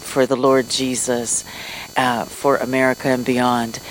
for the Lord Jesus, uh, for America and beyond.